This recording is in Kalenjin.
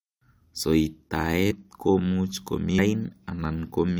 Soitaet komuch komi lain anan